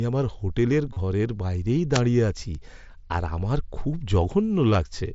আমার হোটেলের ঘরের বাইরেই দাঁড়িয়ে আছি আর আমার খুব জঘন্য লাগছে।